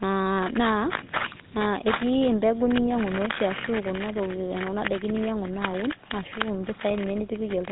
naa etii mbeguu ninyiangu ashu Kuna daikin ninyiangu aun ashu mpisai ninye nitipikie